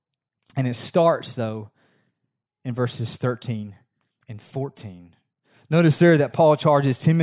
And it starts, though, in verses 13 and 14. Notice there that Paul charges Timothy